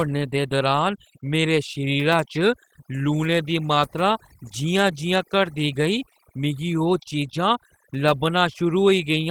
दौड़ने दे दुरान मेरे शरीरै च लूनै दी मात्तरा जिʼयां-जिʼयां घटदी गेई, मिगी ओह् चीजां लब्भना शुरू होई गेइयां